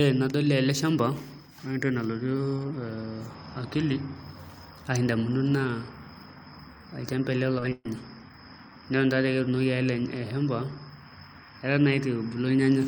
enadol ele shamba ore entoki nalotu akili ashu indamunot naa olchamba ele lolnyanya, neton taatoi aa eketuunoki ake ele shamba eton naa itu ebulu ilnyanya